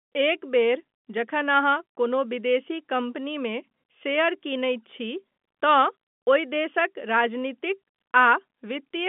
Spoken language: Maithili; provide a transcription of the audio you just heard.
एक बेर जखन अहाँ कोनो विदेशी कम्पनीमे शेयर कीनैत छी तँ ओहि देशक राजनीतिक आ वित्तीय